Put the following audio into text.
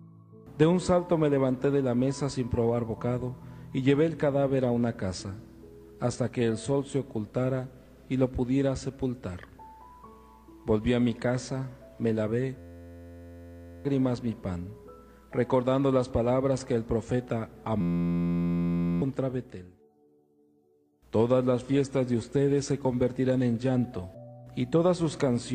De un salto me levanté de la mesa sin probar bocado y llevé el cadáver a una casa, hasta que el sol se ocultara y lo pudiera sepultar. Volví a mi casa, me lavé lágrimas mi pan, recordando las palabras que el profeta Amós contra Betel. Todas las fiestas de ustedes se convertirán en llanto y todas sus canciones